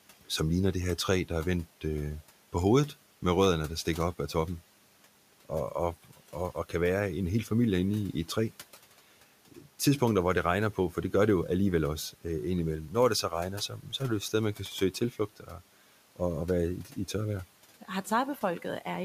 som ligner det her træ, der er vendt øh, på hovedet med rødderne, der stikker op af toppen, og, og, og, og kan være en hel familie inde i, i et træ. Tidspunkter, hvor det regner på, for det gør det jo alligevel også øh, indimellem. Når det så regner, så, så er det et sted, man kan søge tilflugt og, og, og være i, i tørvejr. Hazarbefolket er